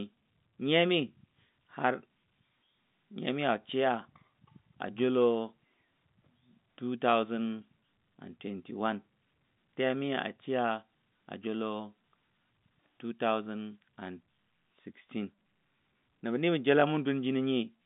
nyɨyamɨ nyiyamɨya shiya a joulo. Tɨ yami ashiya ajoulo, nəbnɨ mə jeLa mandunjinɨ nyɨ,